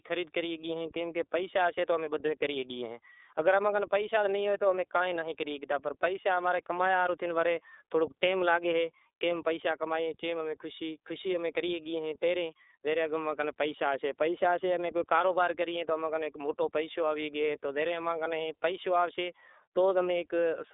خرید کرے شگھاں اگر پیشا ہوئیشیں تو امیں بدہو ئی کرے شگھیشاں، اگر اماں کنیں پیشا ناں ہوئیں تو امیں کہیں نہیں کرے شگھاں۔ کیم پیشا کمائے کیم خوشی امیں کری شگھیں پہریں تو امیں کن پیشا آشیں، پیشا آشیں تو کاروبار کریئے پیشو آوشے تو امیں